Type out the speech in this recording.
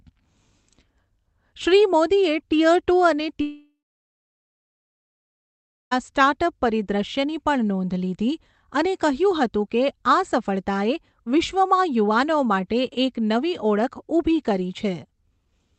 શ્રી મોદીએ tier two અને startup પરિદૃશ્યની પણ નોંધ લીધી અને કહ્યું હતું કે, આ સફળતાએ વિશ્વમાં યુવાનો માટે એક નવી ઓળખ ઊભી કરી છે.